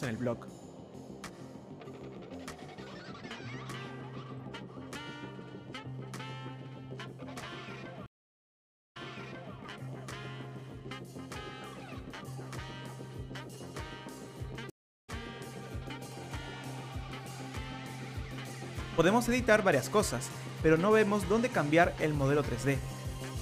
en el blog. Podemos editar varias cosas, pero no vemos dónde cambiar el modelo 3D.